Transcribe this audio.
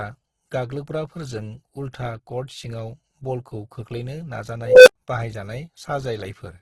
गाग्लोबग्राफोरजों उल्था क'र्ट सिङाव बलखौ खोख्लैनो नाजानायाव बाहायजानाय साजायलायफोर।